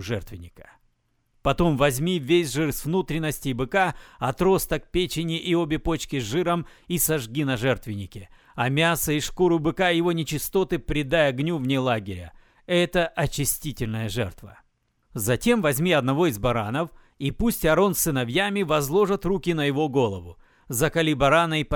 жертвенника. Потом возьми весь жир с внутренностей быка, отросток печени и обе почки с жиром и сожги на жертвеннике, а мясо и шкуру быка и его нечистоты предай огню вне лагеря. Это очистительная жертва. Затем возьми одного из баранов, и пусть Арон с сыновьями возложат руки на его голову. Закали барана и